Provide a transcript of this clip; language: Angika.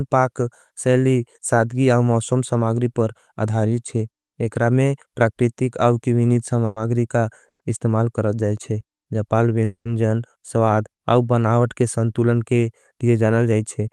पाक सेली साद्गी आव मौसों समागरी पर अधारीच्छे। एकरा में प्रक्रितिक आव किविनीच समागरी का इस्तेमाल कर जाएच्छे। जपाल विन्जन, स्वाद आव बनावट के संतुलन के तिरे जानल जाएच्छे।